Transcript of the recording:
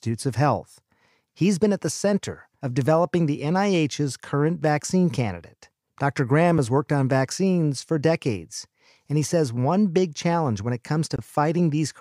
Institutes of Health. He's been at the center of developing the NIH's current vaccine candidate. Dr. Graham has worked on vaccines for decades, and he says one big challenge when it comes to fighting these